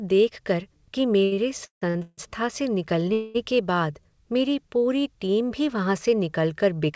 देख कर कि मेरे संस्था से निकलने के बाद मेरी पूरी टीम भी वहाँ से निकल कर